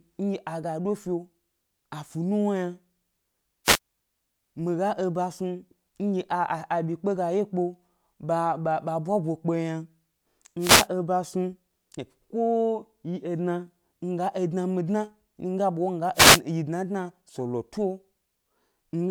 ndye aga ɗo fio a fu nuwna yna, mi ga eba snu nɗye a a aɓyikpe ga yekpeo ɓa bwabwe kpeo yna, nga ga eba snu hm ko yi edna nga edna mi dna nga bwa ʻwo nga yi dna dna solo tuo, nga